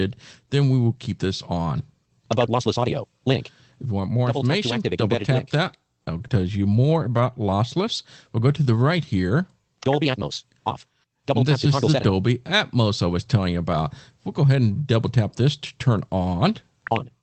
then we will keep this on. About lossless audio link. If you want more double information, tap double tap link. that. It tells you more about lossless. We'll go to the right here. Dolby Atmos. Double tap this is the Dolby Atmos I was telling you about. We'll go ahead and double tap this to turn on. On.